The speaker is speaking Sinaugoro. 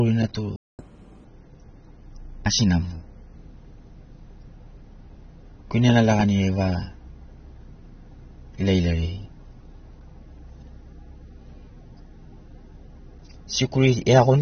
magurina tu asi namo guinena laganiri ai vaga ilailarisikuri ai sikuri eiagoni